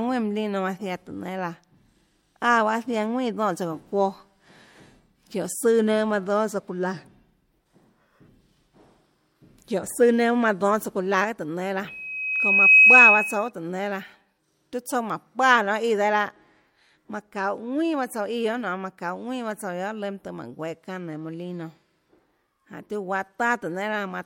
ðuinà molino manã ziaã tùhå nénâ laã áã pahâ ziaã ðuinà donè tsouã çiónhå çuoã çiónhå søã nenã manã dónâ tsouã çuuã laøãçiónhå søã nenã manã dónâ tsouã çuuã laøãtùhå nénâ laã çounã manã páã bahâ tsouã guiohà tùhå nénâ laã tiuã tsouã mánhå páã nonê íà nonê dehâ lahâ manã çauhå ðuinà bahâ tsouã íãguiohà nonê manã çauhå ðuinà bahâ tsouã guiohàlùâ ønâ tøhê mánhå guehå çanâ nainhå molino jánhå tiuã guahå taâ tùhå nénâ laãmanã